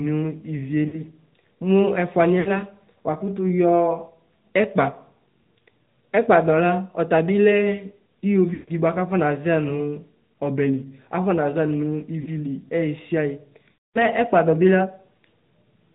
nʋ ivieli mʋ ɛfʋanɩɛ la wakʋtʋ yɔ ɛkpa Ɛkpadɔ la ɔtabɩ lɛ ɩwovɩʋ dɩ bʋakafɔ naʒɔ nʋ ɔbɛlɩ afɔ naʒa nʋ ivili ɛyɩsɩayɩ ɛkpadɔ la